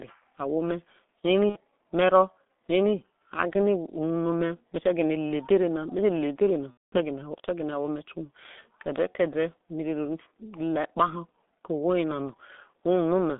eme erume ro eriagine wune ome m te gine le edhere na me tw leedhere na gine ote gine wo ome te uwo kede kede me re ro le kpsho ohwo yina no ne ome